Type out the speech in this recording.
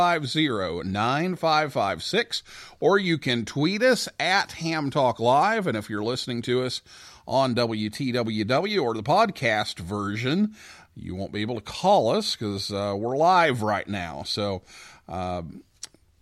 650 9556, or you can tweet us at Ham Talk Live. And if you're listening to us on WTWW or the podcast version, you won't be able to call us because uh, we're live right now. So, uh,